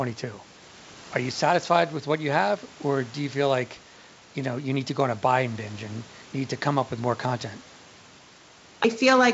Are you satisfied with what you have, or do you feel like, you know, you need to go on a buying binge and need to come up with more content? I feel like